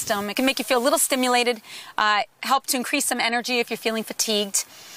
system. It can make you feel a little stimulated, uh, help to increase some energy if you're feeling fatigued.